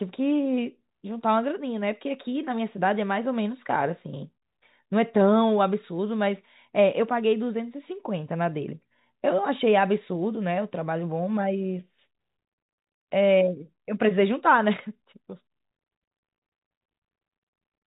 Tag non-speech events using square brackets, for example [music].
tive que juntar uma graninha, né? Porque aqui na minha cidade é mais ou menos caro, assim. Não é tão absurdo, mas é, eu paguei 250 na dele. Eu não achei absurdo, né? O trabalho bom, mas é, eu precisei juntar, né? [laughs]